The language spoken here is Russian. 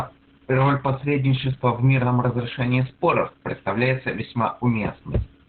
«Роль посредничества в мирном разрешении споров» представляется весьма уместной.